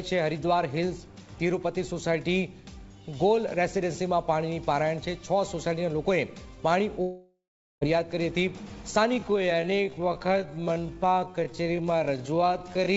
છે Haridwar hills Tirupati society gold રેસિડેન્સીમાં પાણીની પારાયણ છે છ સોસાયટીના લોકોએ પાણી ફરિયાદ કરી હતી સ્થાનિકોએ અનેક વખત મનપા કચેરીમાં રજૂઆત કરી